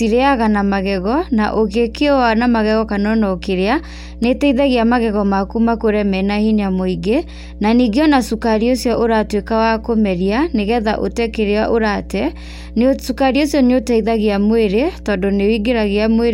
ũcirĩaga na magego, na ũgĩkĩũa na magego kana ũkĩrĩa, nĩgĩteithagia magego maku makũre mena hinya mũingĩ. Na ningĩ ona cukari ũcio ũratuĩka wa kũmeria nĩgetha ũte kĩrĩa ũrate, nĩ cukari ũcio nĩũteithagia mwĩrĩ, tondũ nĩwĩingĩragia mwĩrĩ